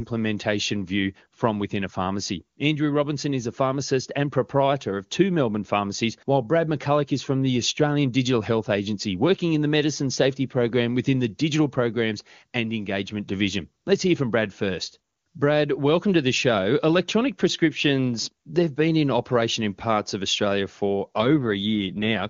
implementation view from within a pharmacy. Andrew Robinson is a pharmacist and proprietor of two Melbourne pharmacies, while Brad McCulloch is from the Australian Digital Health Agency, working in the Medicine Safety Program within the Digital Programs and Engagement Division. Let's hear from Brad first. Brad, welcome to the show. Electronic prescriptions, they've been in operation in parts of Australia for over a year now.